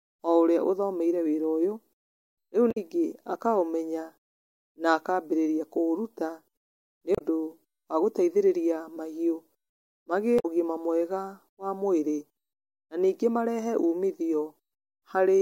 o ũrĩa ũthomeire wĩra ũyũ. Rĩu ningĩ akaũmenya na akambĩrĩria kũũruta, nĩ ũndũ wa gũteithĩrĩria mahiũ magĩe ũgima mwega wa mwĩrĩ na ningĩ marehe umithio harĩ